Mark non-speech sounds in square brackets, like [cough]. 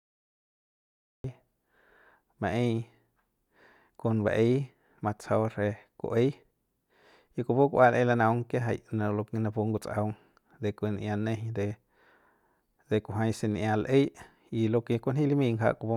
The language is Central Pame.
maey [noise] kon baey matsajau re kuey y kupu kua laey lanaung kiajay lo ne napu nguntsaung de kun'ia nejeiñ de de kujuay se n'ia l'ey y loke kunji limi ngja kupu